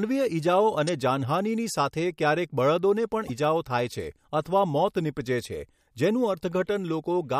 માનવીય ઇજાઓ અને જાનહાનિની સાથે, ક્યારેક બળદોને પણ ઈજાઓ થાય છે અથવા મોત નીપજે છે, જેનું અર્થઘટન લોકો